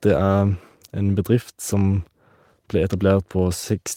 Det er en bedrift som ble etablert på